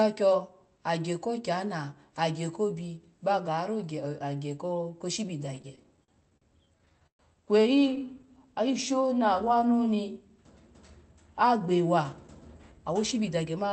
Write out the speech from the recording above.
agya ko kyana agya kobi aba ga har agya agya koshibida gya kweyi ishini awano ni wo shibidagya ma